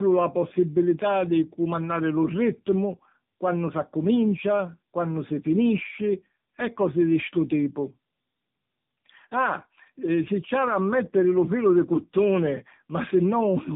la possibilità di cumannari lu ritmu, quannu s'accumincia, quannu si finisci e cosi di stu tipu. Ah! Si ci havi a mèttiri lu filu di cuttuni, ma sinnò